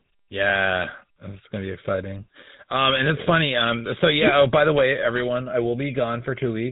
yeah, it's going to be exciting. Um, and it's yeah. funny. Um, so yeah. Oh, by the way, everyone, I will be gone for two